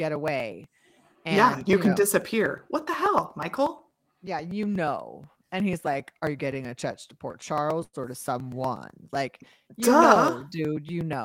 get away." And, yeah, you, you can know, disappear. What the hell, Michael? Yeah, you know and he's like, Are you getting a check to Port Charles or to someone? Like, you Duh. know, dude, you know.